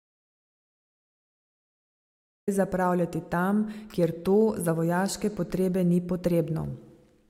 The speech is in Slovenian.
zapravljati tam, kjer to za vojaške potrebe ni potrebno.